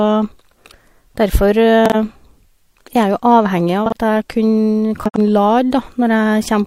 derfor er jeg jo avhengig av at jeg kun kan lade, da, når jeg kjem